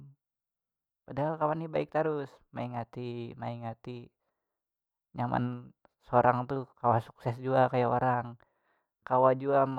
padahal kawan ni baik tarus maingati maingati nyaman sorang tu kawa sukses jua kaya orang kawa jua